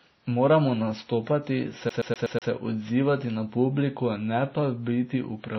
Moramo nastopati, se odzivati na publiko, ne pa biti